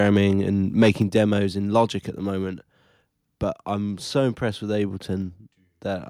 programming and making demos in Logic at the moment, but I'm so impressed with Ableton that